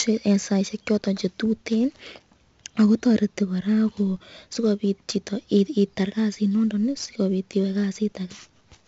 eng saisyek choton chetuten akotereti koraa sikobit itar Kasi nondon sikobit iwe kasit age .